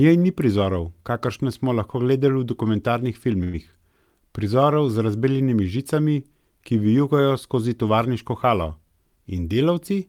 njej ni prizorov, kakršne smo lahko gledali v dokumentarnih filmih, prizorov z razbeljenimi žicami, ki vijugajo skozi tovarniško halo, in delavci,